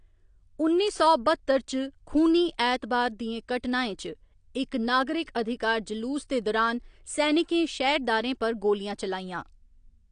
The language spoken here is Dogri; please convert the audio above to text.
उन्नी सौ बत्तर च खूनी ऐतबार दियें घटनाएं च इक नागरक अधिकार जलूस दे दुरान सैनिकें शैह्‌रदारें पर गोलियां चलाइयां।